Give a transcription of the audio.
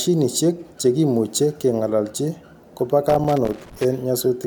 Mashinishek chegimuche keng'alalji koba kamanut en nyasutik